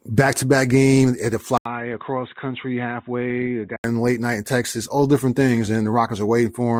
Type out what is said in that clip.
back to back game, had to fly across country halfway, got in late night in Texas, all different things. And the Rockets are waiting for